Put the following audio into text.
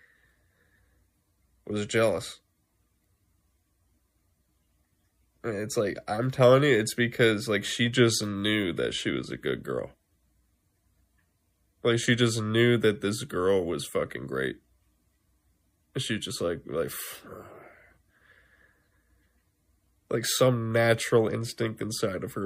was jealous. It's like I'm telling you, it's because like she just knew that she was a good girl. Like she just knew that this girl was fucking great. She just like like like some natural instinct inside of her